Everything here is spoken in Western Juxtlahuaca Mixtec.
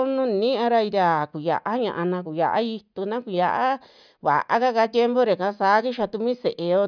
vonu niniya ra inya kuyia'a yaana, kuyia ituna, kuyia vaaka kaa tiempo ra yaka saa kixa tuku mi se'eo